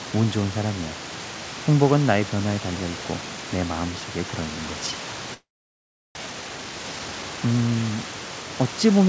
운 좋은 사람이야. 행복은 나의 변화에 달려 있고 내 마음 속에 들어 있는 거지. 예, 음, 어찌 보면은